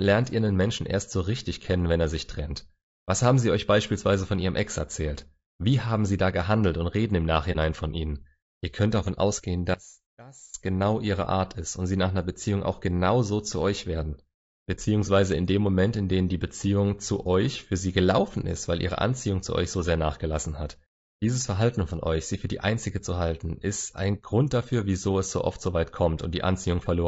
lernt ihr einen Menschen erst so richtig kennen, wenn er sich trennt. Was haben sie euch beispielsweise von ihrem Ex erzählt? Wie haben sie da gehandelt und reden im Nachhinein von ihnen? Ihr könnt davon ausgehen, dass das genau ihre Art ist und sie nach einer Beziehung auch genau so zu euch werden. Beziehungsweise in dem Moment, in dem die Beziehung zu euch für sie gelaufen ist, weil ihre Anziehung zu euch so sehr nachgelassen hat. Dieses Verhalten von euch, sie für die einzige zu halten, ist ein Grund dafür, wieso es so oft so weit kommt und die Anziehung verloren